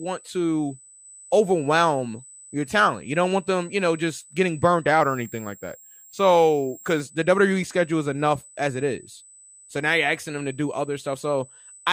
want to overwhelm your talent. You don't want them, you know, just getting burnt out or anything like that. So, because the WWE schedule is enough as it is. So now you're asking them to do other stuff. So